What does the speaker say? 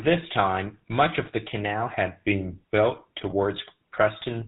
this time, much of the canal had been built towards Preston